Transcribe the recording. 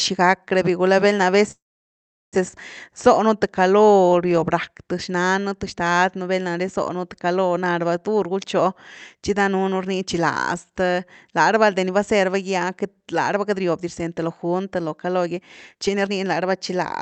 xi gack rabi, gulá val’na aveces, x´+o nú th caloo riob rack th xnanú th xtahdnú val´na zóh nú th caloo naraba dur gulchó tchi danuunu rninu chiláaz the láraba al de ni vazee ra va’gy ah láraba queity riob di rzeny th lo junt th lo caloo gy tchi ni rniin laraba chiláz